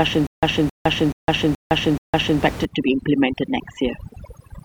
discussions expected to be implemented next year